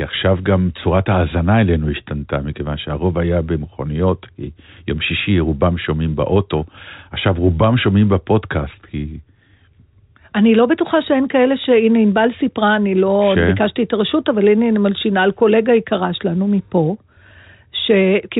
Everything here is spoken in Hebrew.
עכשיו גם צורת ההאזנה אלינו השתנתה, מכיוון שהרוב היה במכוניות, כי יום שישי רובם שומעים באוטו, עכשיו רובם שומעים בפודקאסט, כי... אני לא בטוחה שאין כאלה שהנה ענבל סיפרה, אני לא ש... ביקשתי את הרשות, אבל הנה אני מלשינה על קולגה יקרה שלנו מפה, שקיבלה